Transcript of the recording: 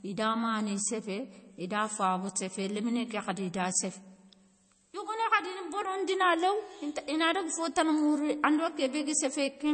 ida mani séfé ida faba séfé, léméné ké khadi ida séfé. Yogoni khadi, ina bonondina léw, inta, inadaga fotana mourou ando kébé ga séfé kén